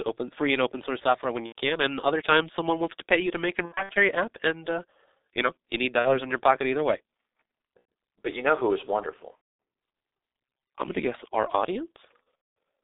open free and open source software when can and other times someone wants to pay you to make a proprietary app and uh, you know you need in your pocket either way but you know who is wonderful i'm gonna guess our audience